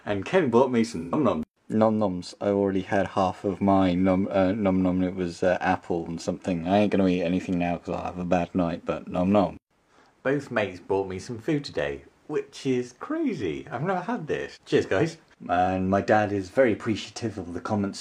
and Ken bought me some nom noms. Nom noms. I already had half of my nom uh, nom nom. It was uh, apple and something. I ain't gonna eat anything now because I'll have a bad night. But nom nom. Both mates bought me some food today which is crazy. I've never had this. Cheers, guys. And my dad is very appreciative of the comments